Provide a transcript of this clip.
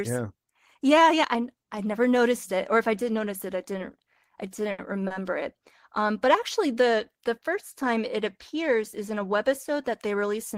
State, yeah. yeah, yeah. I I never noticed it, or if I did notice it, I didn't I didn't remember it. Um, but actually, the the first time it appears is in a webisode that they released in